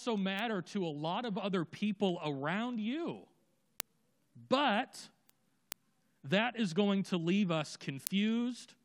matter to a lot of other people around you. But that is going to leave us confused,